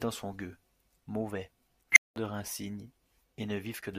sont gueux, mauvais, fraudeurs insignes, et ne vivent que de